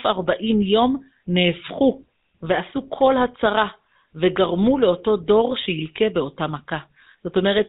40 יום נהפכו ועשו כל הצרה וגרמו לאותו דור שילקה באותה מכה. זאת אומרת,